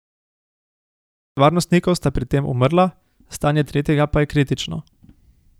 varnostnikov sta pri tem umrla, stanje tretjega pa je kritično.